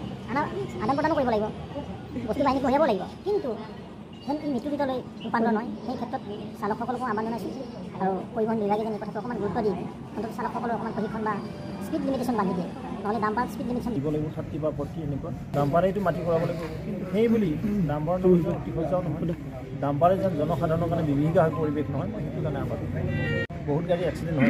আনা আদান প্ৰদানো কৰিব লাগিব বস্তু বাহিনী কঢ়িয়াবও লাগিব কিন্তু যেন ই মৃত্যুপীঠলৈ ৰূপান্তৰ নহয় সেই ক্ষেত্ৰত চালকসকলকো আহ্বান জনাইছোঁ আৰু পৰিবহণ বিভাগে যেন এই কথাটো অকণমান গুৰুত্ব দি অন্তত চালকসকলৰ অকণমান প্ৰশিক্ষণ বা স্পীড লিমিটেশ্যন বান্ধি দিয়ে নহ'লে ডাম্পাৰত স্পীড লিমিটেশ্যন দিব লাগিব থাৰ্টি বা ফৰ্টি এনেকুৱা ডাম্বাৰেইটো মাটি কৰাব লাগিব কিন্তু সেইবুলি ডাম্বাৰ নহয় ডাম্বাৰে যেন জনসাধাৰণৰ কাৰণে বিভীষিকা হয় পৰিৱেশ নহয় মই সেইটো কাৰণে আমাৰ বহুত গাড়ী এক্সিডেণ্ট হয়